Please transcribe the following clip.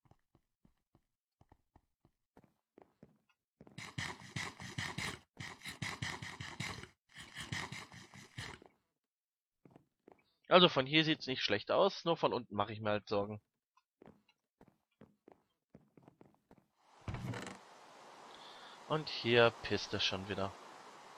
Also von hier sieht es nicht schlecht aus, nur von unten mache ich mir halt Sorgen. Und hier pisst er schon wieder.